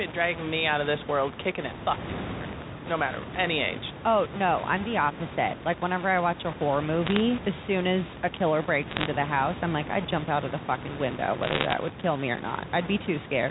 going to be dragging me out of this world kicking and fucking screaming, no matter any age. Oh, no, I'm the opposite. Like whenever I watch a horror movie, as soon as a killer breaks into the house, I'm like, I'd jump out of the fucking window, whether that would kill me or not. I'd be too scared.